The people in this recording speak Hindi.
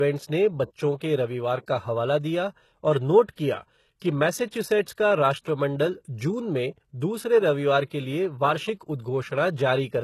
इवेंट्स ने बच्चों के रविवार का हवाला दिया और नोट किया कि मैसाचुसेट्स का राष्ट्रमंडल जून में दूसरे रविवार के लिए वार्षिक उद्घोषणा जारी